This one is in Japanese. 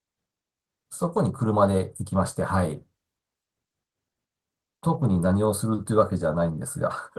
そこに車で行きまして、はい。特に何をするというわけじゃないんですが。